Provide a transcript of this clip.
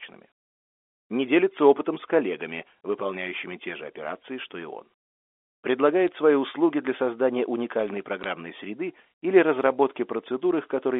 Не делится опытом с коллегами, выполняющими те же операции, что и он предлагает свои услуги для создания уникальной программной среды или разработки процедур, к которой